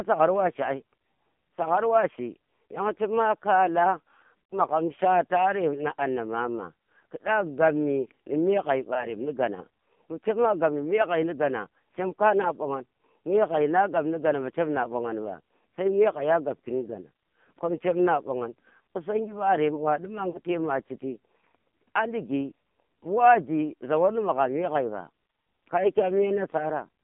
ai saghar washi ai. na saghar wa shi yan chema kala maghom ki shwarem nu anna mama ku daa gap ni me ghai ɓaram ni gana mbu chem wa gap ni me ghai ni gana chem ka na bongan mbu me ghai na gop nu gana mba chem mbu na bonan mba. sai me ghai a gapkin gana kom chem na ɓongan qu̱songi ɓarem waɗi ma guti citi a digi mu waji za war ni maga me ghai ɓa, ka shi ka me nosore,